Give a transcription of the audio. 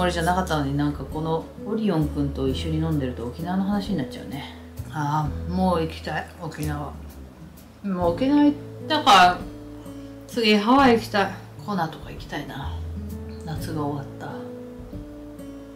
りじゃなかったのになんかこのオリオン君と一緒に飲んでると沖縄の話になっちゃうねああもう行きたい沖縄もう沖縄だから次ハワイ行きたいコナとか行きたいな夏が終わった